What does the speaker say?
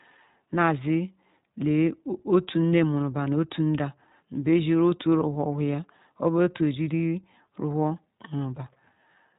nazi otu nne maru bah obu otu eriri iweh maru bah